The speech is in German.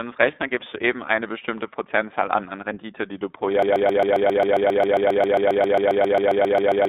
Zinseszinsrechner gibst du eben eine bestimmte Prozentzahl an, an Rendite, die du pro Jahr